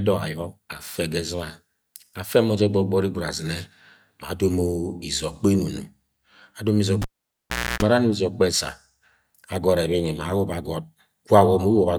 edok ayo afe ga ezɨ̃ba afe mọ je gbogbori gwud azine ma adomo izokpo enuno adomo izokpo ara ano izokpo esa agot ebini ma awobo agot gwa amo mu wobo